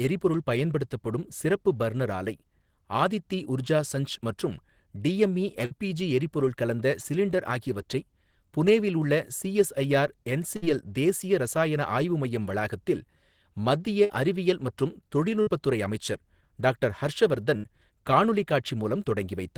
எரிபொருள் பயன்படுத்தப்படும் சிறப்பு பர்னர் ஆலை ஆதித்தி உர்ஜா சஞ்ச் மற்றும் டிஎம்இ எல்பிஜி எரிபொருள் கலந்த சிலிண்டர் ஆகியவற்றை புனேவில் உள்ள சிஎஸ்ஐஆர் என்சில் சேிய ரசாயண ஆய்வு மையம் வளாகத்தில், மத்திய அறிவியல் மற்றும் தொழில்நுட்ப துறை அமைச்சர் டாக்டர் ஹர்ஷ் வர்தன் காணொலி காட்சி மூலம் தொடங்கி வைத்தார்.